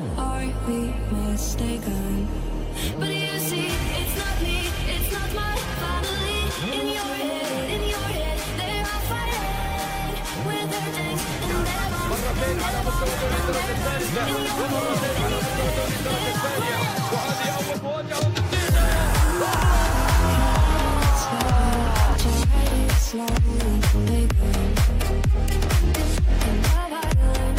are we mistaken? But you see, it's not me, it's not my family In your head, in your head, they are fighting With their tanks and are bombs And are bombs, and their bombs من احداث